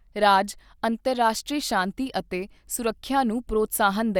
ਰਾਜ ਅੰਤਰਰਾਸ਼ਟਰੀ ਸ਼ਾਂਤੀ ਅਤੇ ਸੁਰੱਖਿਆ ਨੂੰ ਪ੍ਰੋਤਸਾਹਨ